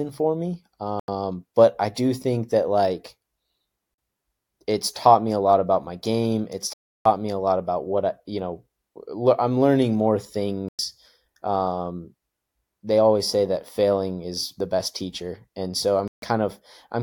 for me. Um, but I do think that like it's taught me a lot about my game. It's taught me a lot about what I, you know, l- I'm learning more things. Um, they always say that failing is the best teacher. And so I'm kind of, I'm